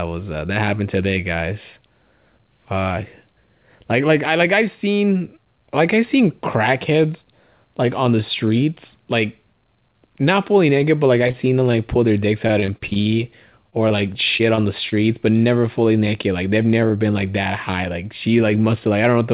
was uh, that happened today, guys. Fuck. Like like I like I've seen like I've seen crackheads like on the streets like not fully naked, but like I seen them like pull their dicks out and pee or like shit on the streets, but never fully naked. Like they've never been like that high. Like she like must have like I don't know what the